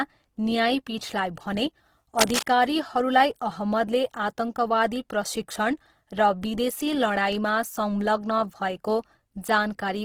न्यायपीठलाई भने, अधिकारीहरूलाई अहमदले आतङ्कवादी प्रशिक्षण र विदेशी लडाइँमा संलग्न भएको जानकारी